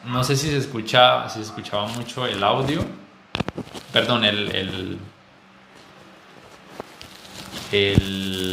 No sé si se escucha, si se escuchaba mucho el audio. Perdón, el, el el